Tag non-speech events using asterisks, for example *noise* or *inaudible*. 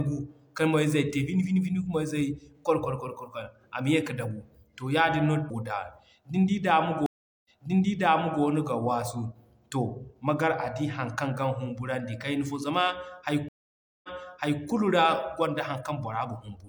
dagu ka moy zey *unintelligible* ka moy zey kor kor kor kor kor ama ye ka dagu. To yaadin no a goo da. Din di Daame goono ga waasu, to magar a di haŋ kaŋ gan humburandi kayna fo zama hay kulu ra gwanda haŋ kaŋ bora ga humburu